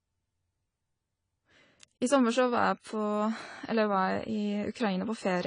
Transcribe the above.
I sommer så var jeg på eller var jeg i Ukraina på ferie.